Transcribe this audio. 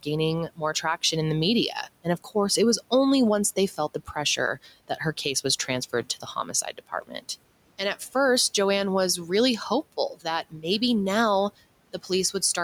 gaining more traction in the media. And of course, it was only once they felt the pressure that her case was transferred to the homicide department. And at first, Jo Ann was really hopeful that maybe now the police would start